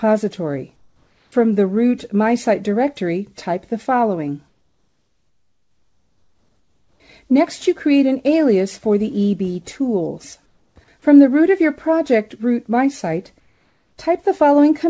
repository. From the root MySite directory, type the following. Next, you create an alias for the EB tools. From the root of your project, root MySite, type the following